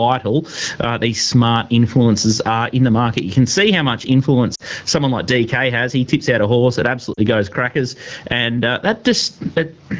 vital uh, these smart influences are in the market. You can see how much influence someone like DK has. He tips out a horse, it absolutely goes crackers. And and uh, that just it,